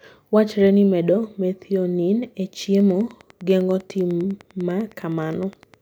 Wachre ni medo methionine e chiemo, geng'o tim ma kamano.